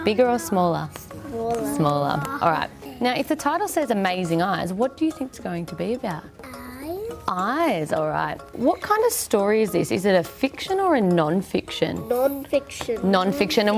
bigger or smaller? Smaller. Smaller. All right. Now, if the title says amazing eyes, what do you think it's going to be about? eyes, all right. What kind of story is this? Is it a fiction or a non fiction? Non fiction. Non fiction. And